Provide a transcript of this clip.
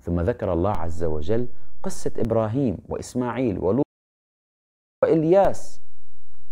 ثم ذكر الله عز وجل قصة إبراهيم وإسماعيل ولوط وإلياس